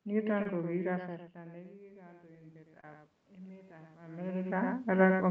"Niton kokikasarta ne kii kandoindetab emeetab Amerika Barack